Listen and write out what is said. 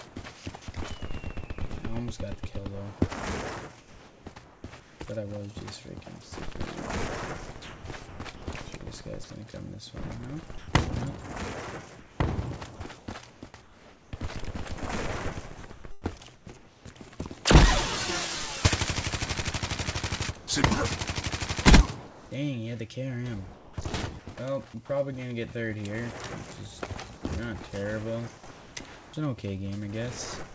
I almost got the kill though but I was just freaking super. Sure this guy's gonna come this way, no? no. Dang, he had to carry him. Well, I'm probably gonna get third here, which is not terrible. It's an okay game, I guess.